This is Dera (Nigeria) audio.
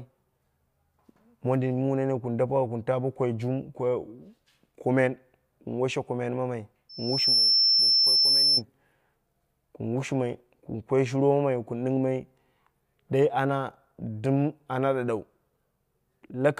mondin mu nene kun dape kun ta ɓo koi jung woi komen wun washe komen mamai kun wushɨmai boku koi komeni wun wushi mai wun koi shurwo mamai kun ɗing mai dai ana dɨm ana ɗaɗau lokɨr